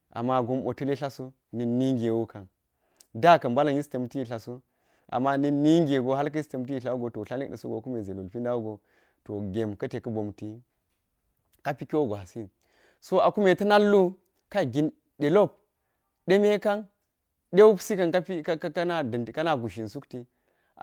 ama gon ta̱le tla so na̱k ninge wu kami da ka̱n mbala̱ yis ta̱mti tla so ama na̱k ninge go kume ka̱ yis ta̱mti tla wu go kume ze lulpi nda wugo to gem ka̱ te ka̱ bomti kapi kyo gwasi so a kume ta̱ nallu kai gin de lop, de me kan de wupsi kapi kan- kan- kana gushzhin sukti a